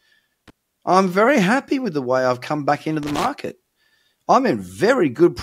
I'm very happy with the way I've come back into the market. I'm in very good